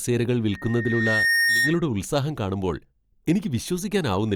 കസേരകൾ വിൽക്കുന്നതിലുള്ള നിങ്ങളുടെ ഉത്സാഹം കാണുമ്പോൾ എനിക്ക് വിശ്വസിക്കാനാവുന്നില്ല.